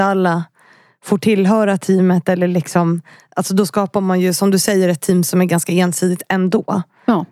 alla får tillhöra teamet eller liksom Alltså då skapar man ju som du säger ett team som är ganska ensidigt ändå. Ja.